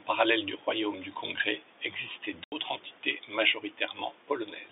parallèle du Royaume du Congrès existaient d'autres entités majoritairement polonaises.